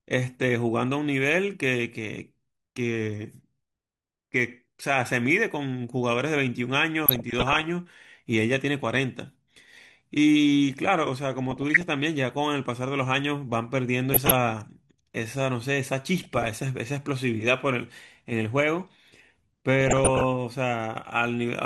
este, jugando a un nivel que, que, que, que, o sea, se mide con jugadores de 21 años, veintidós años y ella tiene cuarenta y claro, o sea, como tú dices también, ya con el pasar de los años van perdiendo esa, esa, no sé, esa chispa, esa, esa explosividad por el, en el juego. Pero, o sea, al, ni-